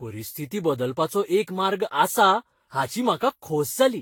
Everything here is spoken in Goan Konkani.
परिस्थिती बदलपाचो एक मार्ग आसा हाची म्हाका खोस जाली.